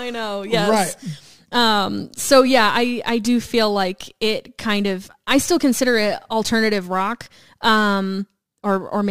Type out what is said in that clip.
yes. Right. Um, so yeah, I, I do feel like it kind of, I still consider it alternative rock. Um, or, or